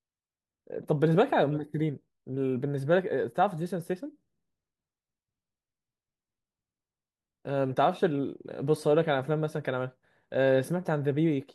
طب بالنسبه لك على الممثلين ال- بالنسبه لك آه، تعرف جيسون ستيسن آه، ما تعرفش ال... بص هقول لك على افلام مثلا كان عملها آه، سمعت عن ذا بي